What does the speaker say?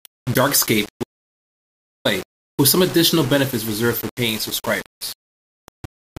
"DarkScape" was play, with some additional benefits reserved for paying subscribers.